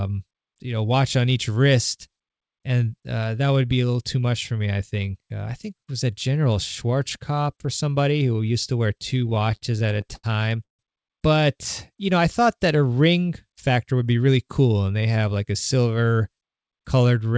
you know, watch on each wrist and uh, that would be a little too much for me. I think. Uh, I think it was a General Schwarzkopf or somebody who used to wear two watches at a time. But you know, I thought that a ring factor would be really cool, and they have like a silver colored